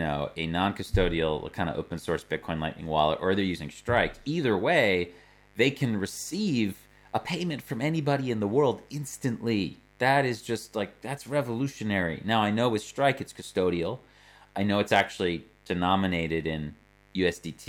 know, a non-custodial kind of open source Bitcoin Lightning wallet, or they're using Strike. Either way, they can receive a payment from anybody in the world instantly. That is just like that's revolutionary. Now I know with Strike it's custodial. I know it's actually denominated in USDT.